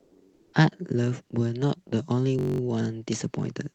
art love were not the only ones disappointed